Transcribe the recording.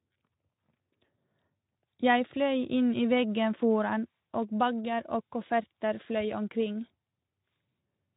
Jeg fløy inn i veggen foran, og bager og kofferter fløy omkring.